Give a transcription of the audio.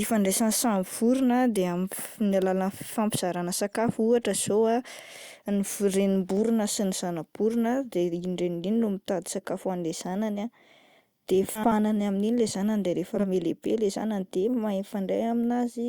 ifandraisan'ny samy vorona dia amin'ny f-fifampizarana sakafo ,ohatra zao ah ny vo-renim-borona sy ny zana-borona de iny reniny iny no mitady sakafo hoan'ilay zanany ah de fahanany amin'iny ilay zanany ah de rehefa mia lehibe ilay zanany de mahay mifandray amin'azy